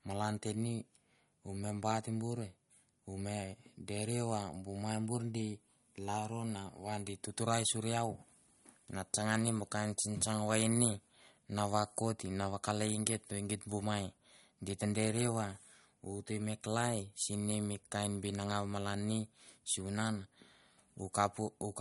malan te ni u me bait bure u me deri va bu mai bur di lalron va a di tutarai suri iau na tsanga ni bu kain tsing tsang wain ni na vakoit na vakalia geit geit bu mai geit dere va ut te me kalai sin mi mi kain binangau malan ni sivunan u kap u